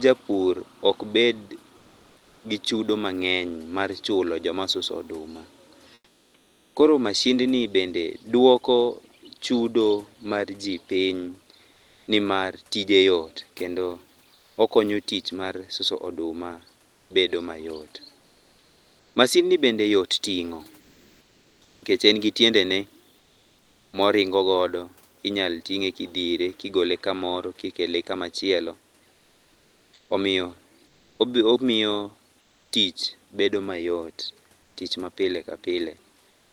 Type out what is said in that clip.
japur ok bed gi chudo mang'eny mar chulo joma suso oduma. Koro mashindni bende duoko chudo mar ji piny nimar tije yot kendo okonyo tich mar suso oduma bedo mayot. Masindni bende yot ting'o nikech engi tiendene moringo godo inyal ting'e kidhire kigole kamoro kikel kama chielo. Omiyo ob omiyo tich bedo mayot. Tich mapile kapile